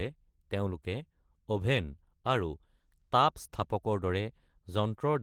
তেওঁঁলোকে oven আৰু তাপস্থাপকৰ দৰে যন্ত্ৰৰ